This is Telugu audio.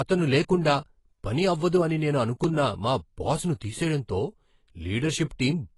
అతను లేకుండా పని అవ్వదు అని నేను అనుకొన్న మా బాస్ను తీసేయడంతో లీడర్షిప్ టీం